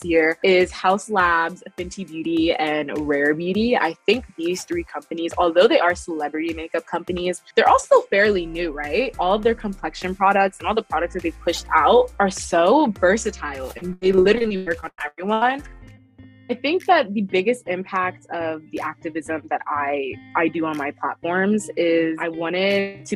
year, is Haus Labs, Fenty Beauty, and Rare Beauty. I think these three companies, although they are celebrity makeup companies, they're also fairly new, right? All of their complexion products and all the products that they've pushed out are so versatile and they literally work on everyone. I think that the biggest impact of the activism that I I do on my platforms is I wanted to